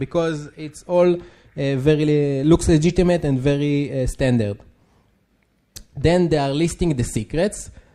because it's all uh, very, looks legitimate and very uh, standard. Then they are listing the secrets.